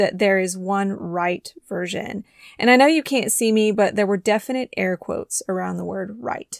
that there is one right version. And I know you can't see me, but there were definite air quotes around the word right.